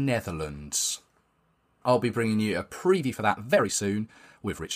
Netherlands. I'll be bringing you a preview for that very soon with Rich